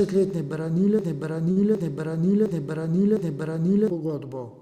branilec pogodbo.